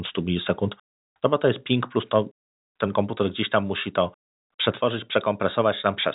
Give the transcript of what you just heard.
100 milisekund, no bo to jest ping plus to, ten komputer gdzieś tam musi to przetworzyć, przekompresować, nam